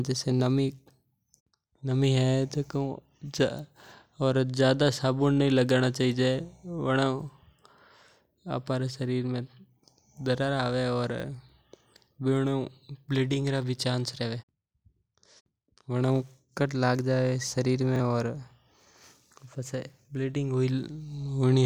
और ज्यादां साबण नीं लगावणो चाहिजे, वणे हु ब्लीडिंग रा चांसस रेवे। इन वास्ते आपणे ने